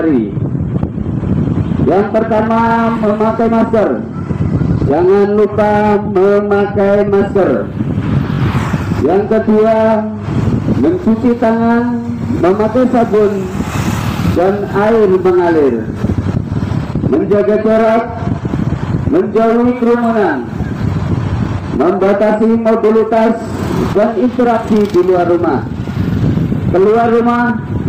Yang pertama memakai masker. Jangan lupa memakai masker. Yang kedua mencuci tangan, memakai sabun dan air mengalir, menjaga jarak, menjauhi kerumunan, membatasi mobilitas dan interaksi di luar rumah. Keluar rumah